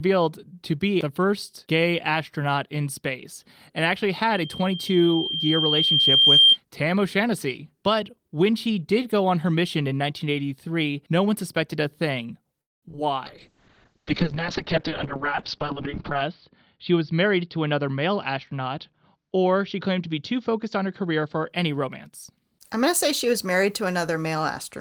revealed to be the first gay astronaut in space and actually had a 22 year relationship with Tam O'Shaughnessy. But when she did go on her mission in 1983, no one suspected a thing. Why? Because NASA kept it under wraps by limiting press, she was married to another male astronaut, or she claimed to be too focused on her career for any romance. I'm going to say she was married to another male astronaut.